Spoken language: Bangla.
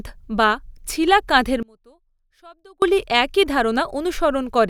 বা ‘ছিলা কাঁধ’ এর মতো শব্দগুলি একই ধারণা অনুসরণ করে।